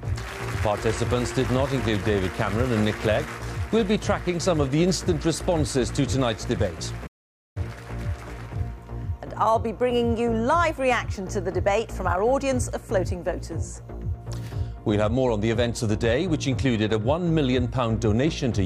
Participants did not include David Cameron and Nick Clegg. We'll be tracking some of the instant responses to tonight's debate. I'll be bringing you live reaction to the debate from our audience of floating voters. We'll have more on the events of the day, which included a £1 million donation to